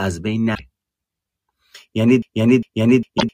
از بین نره